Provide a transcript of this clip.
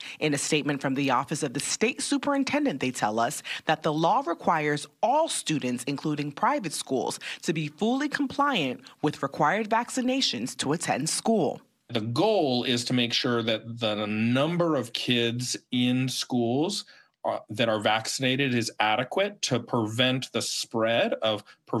In a statement from the Office of the State Superintendent, they tell us that the law requires all students, including private schools, to be fully compliant with required vaccinations to attend school the goal is to make sure that the number of kids in schools are, uh, that are vaccinated is adequate to prevent the spread of